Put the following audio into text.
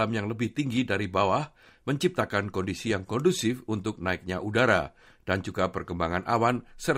yang lebih tinggi dari bawah, menciptakan kondisi yang kondusif untuk naiknya udara, dan juga perkembangan awan